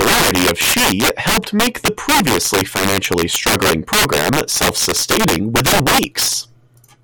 popularity of Shea helped make the previously financially struggling program self-sustaining within weeks.